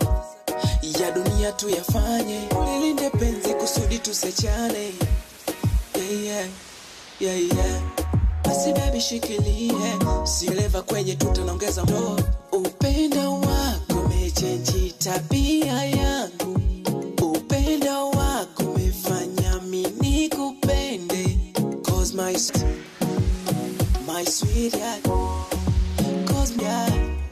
ya dunia tu yafanye ulilinde penzi kusudi tusiachane. Yeah, yeah, yeah, yeah. Basi baby shikilie, siumie, dereva kwenye tuta naongeza mwendo. Upendo wako mechenji tabia yangu my sweetheart, my sweetheart, cause sweetheart,